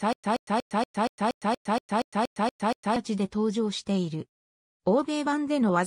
最形で登場している。欧米版での技